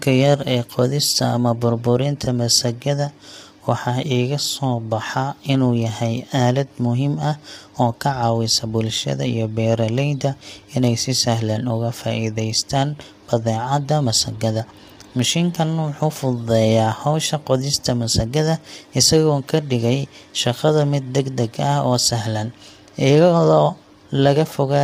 yar ee qodista ama burburinta masagada, waxaa iga soo baxa in uu yahay aalad muhiim ah oo ka caawisa bulshada iyo beeralayda inay si sahlan uga faa'iideystaan badeecada masagada. Mishiinkaan wuxuu fududeeyaa howsha qodista masagada, isagoo ka dhigay shaqada mid degdeg ah oo sahlan, iyadoo laga